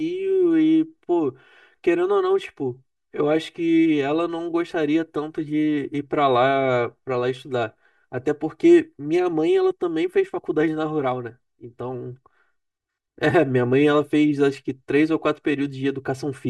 Rio e, pô, querendo ou não, tipo, eu acho que ela não gostaria tanto de ir pra lá, para lá estudar. Até porque minha mãe, ela também fez faculdade na rural, né? Então, é, minha mãe, ela fez acho que três ou quatro períodos de educação